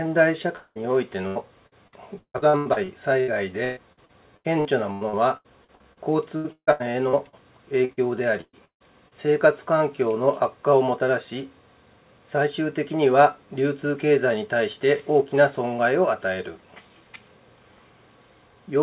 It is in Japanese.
代社においての火山灰災害で顕著なものは交通機関への影響であり生活環境の悪化をもたらし最終的には流通経済に対して大きな損害を与える溶